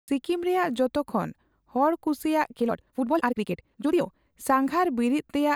ᱥᱤᱠᱤᱢ ᱨᱮᱭᱟᱜ ᱡᱚᱛᱚᱠᱷᱚᱱ ᱦᱚᱲ ᱠᱩᱥᱤᱭᱟᱜ ᱠᱷᱮᱞᱚᱰ ᱯᱷᱩᱴᱵᱚᱞ ᱟᱨ ᱠᱨᱤᱠᱮᱴ, ᱡᱩᱫᱤᱣ ᱥᱟᱸᱜᱷᱟᱨ ᱵᱤᱨᱤᱫ ᱨᱮᱭᱟᱜ